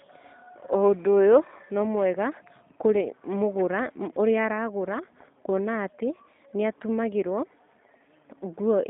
O ũndũ ũyũ no mwega kũrĩ mũgũra ũrĩa aragũra kuona atĩ nĩ atumagĩrwo nguo